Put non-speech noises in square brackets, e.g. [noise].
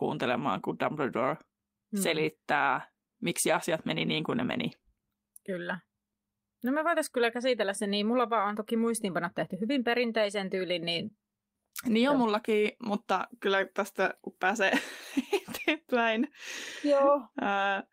kuuntelemaan, kun Dumbledore mm. selittää, miksi asiat meni niin kuin ne meni. Kyllä. No me voitaisiin kyllä käsitellä se niin. Mulla vaan on toki muistiinpanot tehty hyvin perinteisen tyylin, niin... Niin on mullakin, mutta kyllä tästä kun pääsee [laughs] eteenpäin. Joo. Ää,